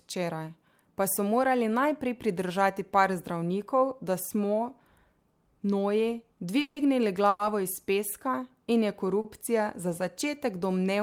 včeraj, pa so morali najprej pridržati par zdravnikov, da smo, noji, dvignili glavo iz peska, in je korupcija, za začetek domnevno,